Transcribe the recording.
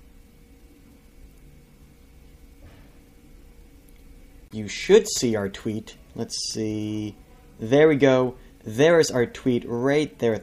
you should see our tweet. Let's see. There we go. There is our tweet right there at